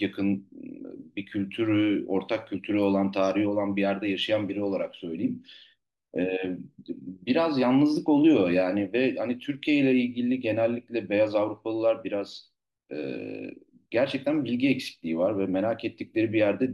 yakın bir kültürü, ortak kültürü olan, tarihi olan bir yerde yaşayan biri olarak söyleyeyim. Ee, biraz yalnızlık oluyor yani ve hani Türkiye ile ilgili genellikle beyaz Avrupalılar biraz e, gerçekten bilgi eksikliği var ve merak ettikleri bir yerde